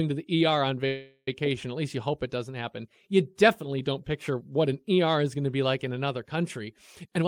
to the ER on vacation. At least you hope it doesn't happen. You definitely don't picture what an ER is going to be like in another country. And while